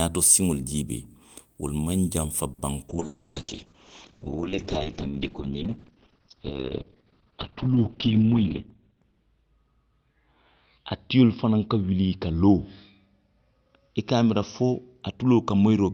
ňaato siŋolu jiibee. wolu maŋ janfa bankoo baake. wo le ka a yitandi ko ňiŋ,, a tuloo ka i moyi le. atiolu fanaŋ ka wuli i ka loo, i ka a miira fo a tuloo ka moyiroo